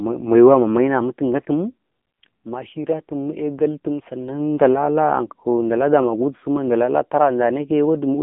mun, mai wa ma maina mutun ga tum, ma shirutunmu eh kaltum, sannan alulala, anga damagun, dulu ma na tara, waɗi mu'ule